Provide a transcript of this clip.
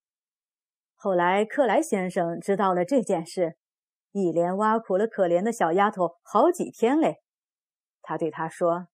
后来克莱先生知道了这件事，一连挖苦了可怜的小丫头好几天嘞。他对他说